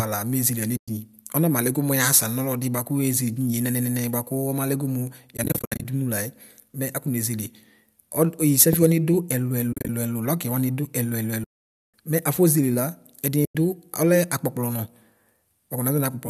meʒele anedini. Ɔnamalɛgo meyaasanu nolodi bakueyezele dinie nenene baku. Ɔmalɛgo mu yanɛfu la nudunulaɛ mɛ afonezele. Ɔlee isafuini du ɛluɛluɛlu loki amidu ɛluɛluɛlɔ. Mɛ afozele la, ɛdini du ɔlɛ akpokplono wakɔnazo nakplɔnɔ